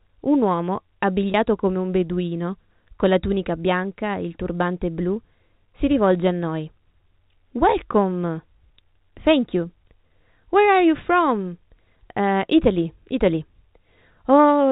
Un uomo, abbigliato come un beduino, con la tunica bianca e il turbante blu, si rivolge a noi. Welcome. Thank you. Where are you from? Uh, Italy, Italy. Oh,